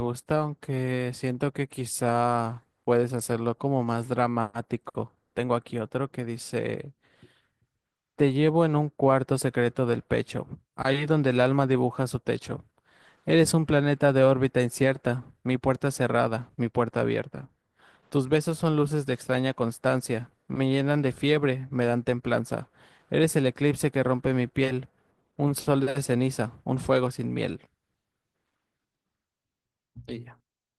gusta, aunque siento que quizá puedes hacerlo como más dramático. Tengo aquí otro que dice, Te llevo en un cuarto secreto del pecho, ahí donde el alma dibuja su techo. Eres un planeta de órbita incierta, mi puerta cerrada, mi puerta abierta. Tus besos son luces de extraña constancia, me llenan de fiebre, me dan templanza. Eres el eclipse que rompe mi piel, un sol de ceniza, un fuego sin miel. Y ya.